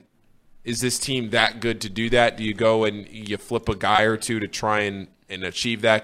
is this team that good to do that? Do you go and you flip a guy or two to try and, and achieve that